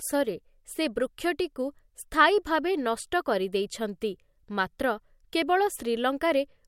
ସେ ବୃକ୍ଷଟିକୁ ସ୍ଥାୟୀ ଭାବେ ନଷ୍ଟ କରିଦେଇଛନ୍ତି, ମାତ୍ର କେବଳ ଶ୍ରୀଲଙ୍କାରେ